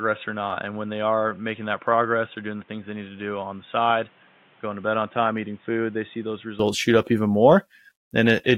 progress or not. And when they are making that progress or doing the things they need to do on the side, going to bed on time, eating food, they see those results shoot up even more. And it, it